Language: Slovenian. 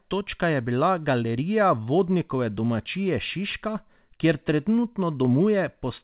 točka je bila Galerija Vodnikove domačije Šiška, kjer trenutno domuje